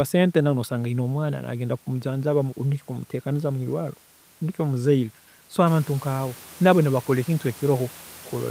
sente nawe nosanga aine omwaana nagenda kumujaanjaba abe kulungi hakuba nawe muzaire, so abantu nkaabo nabo nibakora ekintu ekiroho kurola